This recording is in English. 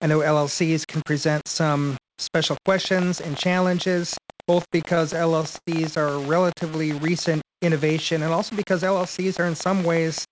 I know LLCs can present some special questions and challenges, both because LLCs are a relatively recent innovation and also because LLCs are in some ways